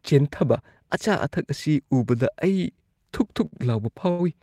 ꯆꯦꯟꯊꯕ ꯑꯆꯥ-ꯑꯊꯛ ꯑꯁꯤ ꯎꯕꯗ ꯑꯩ ꯊꯨꯛ-ꯊꯨꯛ ꯂꯥꯎꯕ ꯐꯥꯎꯋꯤ ꯫